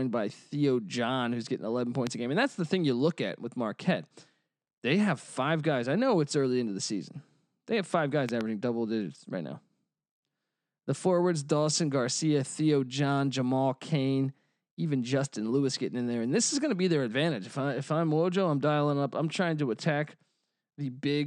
by Theo John, who's getting 11 points a game. And that's the thing you look at with Marquette. They have five guys. I know it's early into the season. They have five guys averaging double digits right now. The forwards, Dawson Garcia, Theo John, Jamal Cain, even Justin Lewis getting in there. And this is going to be their advantage. If, I, if I'm Wojo, I'm dialing up. I'm trying to attack the bigs